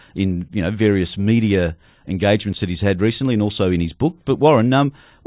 in you know various media engagements that he's had recently, and also in his book. But Warren, um, what